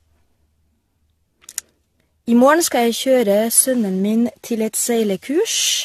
I morgen skal jeg kjøre sønnen min til et seilekurs.